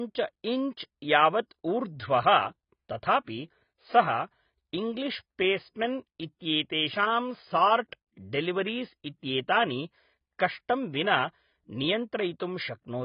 पञ्च इञ्च् यावद् ऊर्ध्वः तथापि सः इङ्ग्लिश् पेस्मेन् इत्येतेषां सार्ट् डेलिवरीस् इत्येतानि कष्टं विना नियन्त्रयितुं शक्नोति